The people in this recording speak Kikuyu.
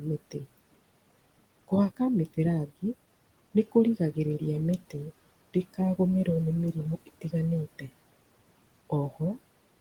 mĩtĩ. Kũhaka mĩtĩ rangi nĩkũrigagĩrĩria mĩtĩ ndĩkagũmĩrwo nĩ mĩrimũ ĩtiganĩte. Oho,